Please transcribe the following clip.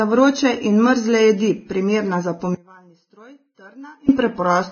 vroče in mrzle jedi, primerna za in preprosto